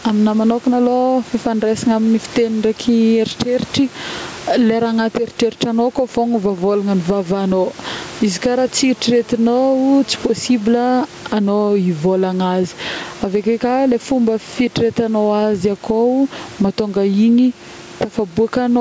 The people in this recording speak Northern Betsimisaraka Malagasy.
amigna magnokagna alô fifandraisagna amin'ny fitegny ndraiky eritreritry, le raha agnaty eritreritry agnao fô voavolagn'ny vavagnao, izy ka ra tsy iretrireignao tsy possible agnao ivolagna azy avike ka le fomba fieritreretagnao azy akao no mahaonga igny tafaboakagnao